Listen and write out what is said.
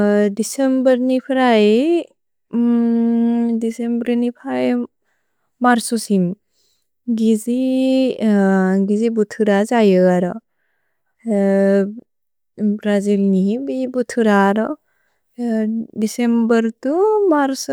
December नि प्रए मर् सुसिन्। गुजि बोतुर जयो अरो भ्रजिल् नि बोतुर अरो दिसेम्बेर् दु मर्